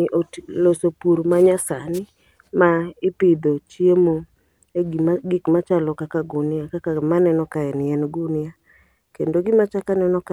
oloso pur ma nya sani ma ipidho chiemo e gi gik machalo kaka gunia, kaka maneno kae ni en gunia. Kendo gima achaka neno ka